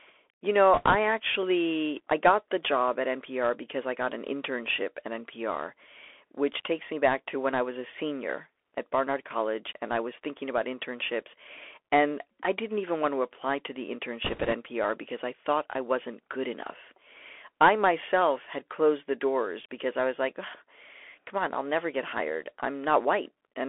you know, I actually I got the job at NPR because I got an internship at NPR, which takes me back to when I was a senior at Barnard College and I was thinking about internships and I didn't even want to apply to the internship at NPR because I thought I wasn't good enough. I myself had closed the doors because I was like, come on, I'll never get hired. I'm not white and